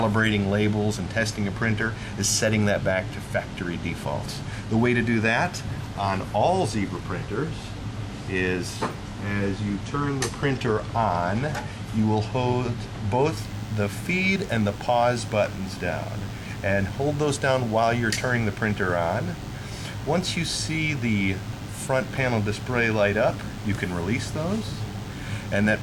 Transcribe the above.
calibrating labels and testing a printer is setting that back to factory defaults. The way to do that on all Zebra printers is as you turn the printer on, you will hold both the feed and the pause buttons down and hold those down while you're turning the printer on. Once you see the front panel display light up, you can release those and that